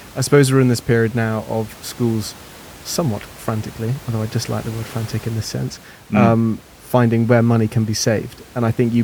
I suppose we're in this period now of schools somewhat frantically, although I dislike the word frantic in this sense, mm. um, finding where money can be saved. And I think you